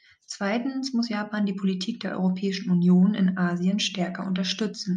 Zweitens muss Japan die Politik der Europäischen Union in Asien stärker unterstützen.